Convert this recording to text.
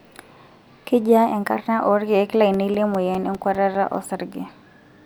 Kejiaa enkarna olkeek lainei lemoyian enkuatata osarge?